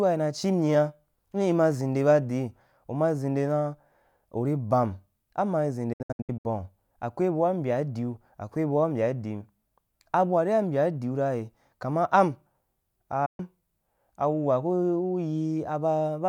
ina chi myia, in ima ʒinde ba dii umaʒinde dan uri bam am mai ʒinde dan m ri ba dii uma ʒinde dan uri bamp am mai ʒinde dan m ri beun akure bua mbyau diu akwe bua u mbyai dim abua ria mbyau diu ra eoye kama am a wuwa ku ku ku ku yi abaaba